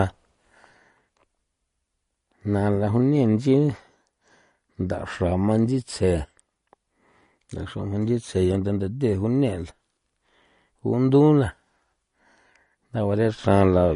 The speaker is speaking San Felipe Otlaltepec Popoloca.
jna la june nchi nda xrama ntsitse nda xrama ntsitse ya nda nda the junela undula thaguare xrala